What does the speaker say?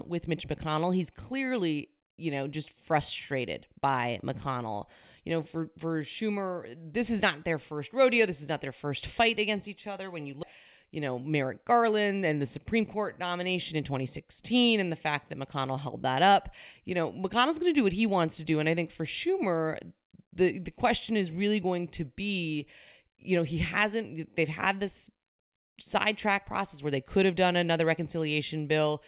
with Mitch McConnell. He's clearly you know just frustrated by McConnell. You know, for for Schumer, this is not their first rodeo. This is not their first fight against each other. When you look you know, Merrick Garland and the Supreme Court nomination in 2016 and the fact that McConnell held that up. You know, McConnell's going to do what he wants to do. And I think for Schumer, the, the question is really going to be, you know, he hasn't, they've had this sidetrack process where they could have done another reconciliation bill.